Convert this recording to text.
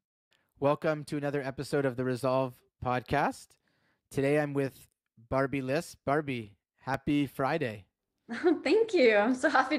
Welcome to another episode of the Resolve podcast. Today I'm with Barbie Liss. Barbie, happy Friday. Thank you. I'm so happy